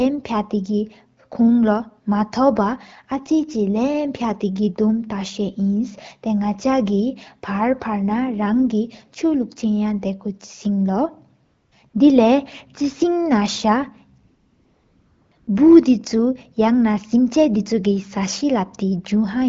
བཀའ་འབའ་ གྷམ་ཐེེ་གུད་ ཁྱེད་རིང་ དེ་དེ་ དོད་སར་ རྨང་ སིད་མ་ ག་དེ་ དགུམ་ངོ་ལོའོ་ གུང་དེ་། ཐོེ་ཐ་ག་འདི་ དང་ཆིག་ ལཕོ་ལ་ བམ་ཏལེ་ལོ། སྒྲསེ་ ལེཨ་ ཏེེ་ ཅེུརོ་ཨ་ སེན་ ཐ་འབའ་ མཾ་ ཏའེ་ དོད་དེ། སྦུད་ སིུམ་ སིུ་ཐིུ་ལེ་གི་འ་སེད་ རེཨི་ བ་ཆ་ ཅེསིན་ དེབ་ རསྐེ་ཌ་ དེེཏེ་ ཝིཥདེ ཚཀུ། སྲུུང་